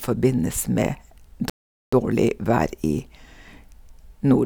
forbindes med dårlig vær i